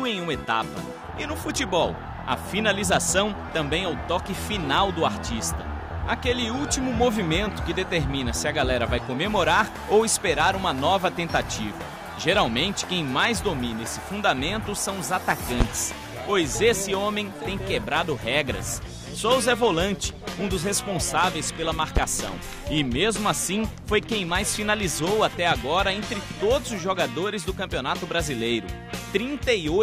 uma etapa. E no futebol, a finalização também é o toque final do artista. Aquele último movimento que determina se a galera vai comemorar ou esperar uma nova tentativa. Geralmente, quem mais domina esse fundamento são os atacantes, pois esse homem tem quebrado regras. Souza é volante, um dos responsáveis pela marcação, e mesmo assim foi quem mais finalizou até agora entre todos os jogadores do Campeonato Brasileiro 38